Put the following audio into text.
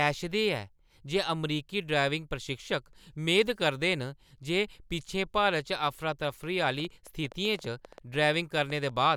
तैशदेह् ऐ जे अमरीकी ड्राइविंग प्रशिक्षक मेद करदे न जे पिच्छें भारत च अफरा-तफरी आह्‌ली स्थितियें च ड्राइविंग करने दे बाद